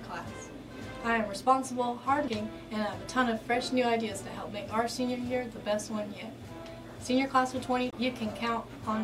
class. I am responsible, hardworking, and I have a ton of fresh new ideas to help make our senior year the best one yet. Senior class of 2020, you can count on